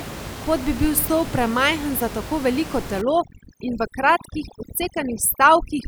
kot da bi bil stol premajhen za tako veliko telo, in v kratkih, odsekanih stavkih